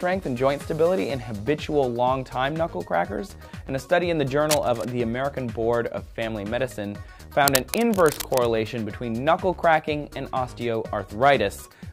strength and joint stability in habitual long-time knuckle crackers, and a study in the Journal of the American Board of Family Medicine found an inverse correlation between knuckle cracking and osteoarthritis,